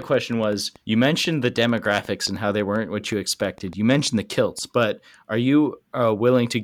question was: you mentioned the demographics and how they weren't what you expected. You mentioned the kilts, but are you uh, willing to